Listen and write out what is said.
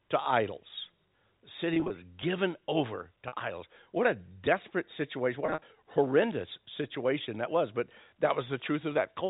to idols city was given over to idols. What a desperate situation. What a horrendous situation that was. But that was the truth of that